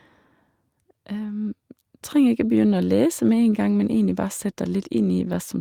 Trenger ikke begynne å lese med en gang, men egentlig bare sett deg litt inn i hva som